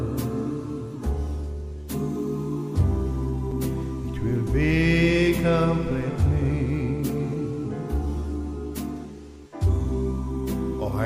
Completely, Oh,